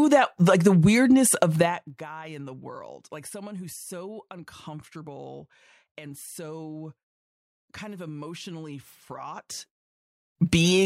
that like the weirdness of that guy in the world, like someone who's so uncomfortable and so kind of emotionally fraught being